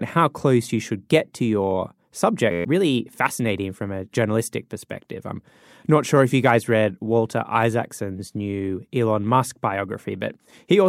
how close you should get to your subject really fascinating from a journalistic perspective. I'm not sure if you guys read Walter Isaacson's new Elon Musk biography, but he